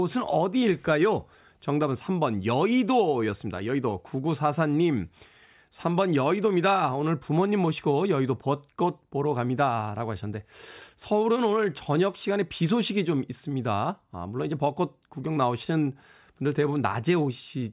어디일까요? 정답은 3번 여의도였습니다. 여의도 9944님. 3번 여의도입니다. 오늘 부모님 모시고 여의도 벚꽃 보러 갑니다. 라고 하셨는데, 서울은 오늘 저녁 시간에 비 소식이 좀 있습니다. 아, 물론 이제 벚꽃 구경 나오시는 분들 대부분 낮에 오시지만요.